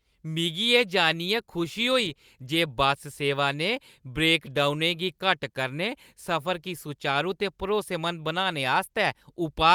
मिगी एह् जान्नियै खुशी होई जे बस सेवा ने ब्रेकडाउनें गी घट्ट करने, सफर गी सुचारू ते भरोसेमंद बनाने आस्तै उपाऽ